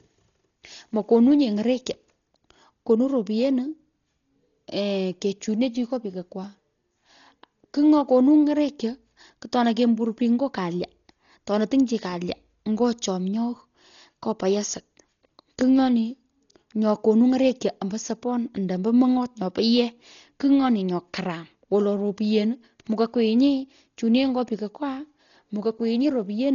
mokonunye ny’orekyo. konu ropyenu pee kechunio chi nyo pikokwa. Kigh nyo konu ng’orekyo. ku atona ke mbur pich nyo kalya. atona tiny chi kalya nyo chomyogh. nyo payasat. Kigh nyoni nyo kono ny’orekyo ombo sopan ando ombo mong’ot nyopo yee. Kigh nyoni nyo karam. wolo ropyen. mukoi kwiinyi chunienyi ngo pikokwa. mukoi kwiinyi ropyenu.